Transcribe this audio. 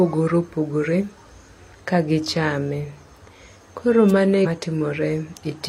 mopogore opogore ka gichame . Koro mane timore e